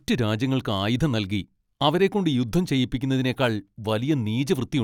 മറ്റ് രാജ്യങ്ങൾക്ക് ആയുധം നൽകി അവരെക്കൊണ്ട് യുദ്ധം ചെയ്യിപ്പിക്കുന്നതിനേക്കാൾ വലിയ നീചവൃത്തിയുണ്ടോ?